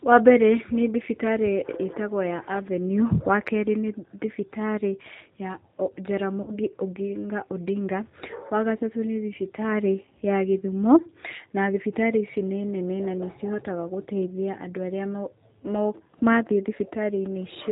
Wa mbere nĩ thibitarĩ ĩtagwo ya Avenue, wa kerĩ nĩ thibitarĩ ya Jaramogi Oginga Odinga, wa gatatũ nĩ thibitarĩ ya Gĩthumo, na thibitarĩ ici nĩ nene, nanĩ cihotaga gũteithia andũ arĩa mathiĩ thibitarĩ-inĩ icio